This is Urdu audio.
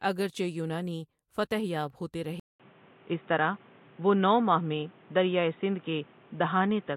اگرچہ یونانی فتح یاب ہوتے رہے اس طرح وہ نو ماہ میں دریائے سندھ کے دھانے تک